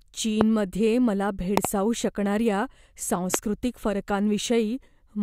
चीनमध्ये मला भेडसावू शकणाऱ्या सांस्कृतिक फरकांविषयी